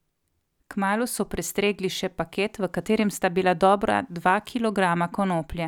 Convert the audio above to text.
Kmalu so prestregli še paket, v katerem sta bila dobra dva kilograma konoplje.